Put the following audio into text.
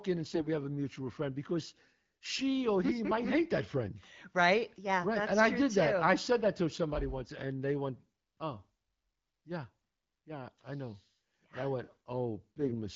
in and say we have a mutual friend because she or he might hate that friend. Right? Yeah. Right. and I did too. that. I said that to somebody once, and they went, "Oh, yeah, yeah, I know." Yeah. And I went, "Oh, big